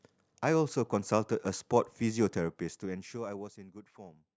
I also consulted a sport physiotherapist to ensure I was in good form